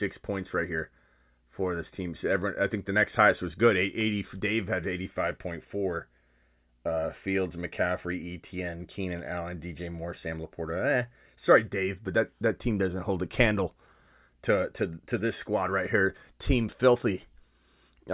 points right here for this team. So everyone, I think the next highest was good. 80. Dave had 85.4. Uh, Fields, McCaffrey, ETN, Keenan Allen, DJ Moore, Sam Laporta. Eh, sorry, Dave, but that, that team doesn't hold a candle to to to this squad right here, Team Filthy.